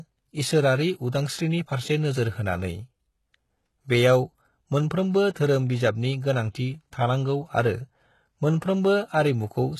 इसोरारि उदांस्रीनि फारसे नोजोर होनानै, बेयाव मोनफ्रोमबो धोरोम बिजाबनि गोनांथि थानांगौ आरो मोनफ्रोमबो आरिमुखौ